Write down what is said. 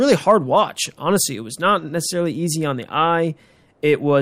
really hard watch. Honestly, it was not necessarily easy on the eye. It was